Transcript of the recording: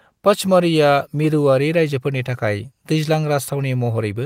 पचमढ़ीआ मिरुआरि रायजोफोरनि थाखाय दैज्लां राजथावनि महरैबो